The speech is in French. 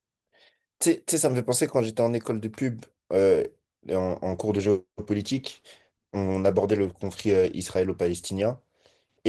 Tu sais, tu sais, ça me fait penser quand j'étais en école de pub, euh, et en, en cours de géopolitique, on abordait le conflit euh, israélo-palestinien. Et